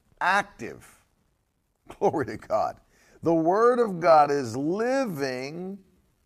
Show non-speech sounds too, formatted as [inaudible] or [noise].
active [laughs] Glory to God. The Word of God is living